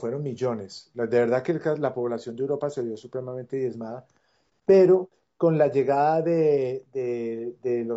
Fueron millones. La- De verdad que el ca- la población de Europa se vio supremamente diezmada. pero con la llegada de, de, de los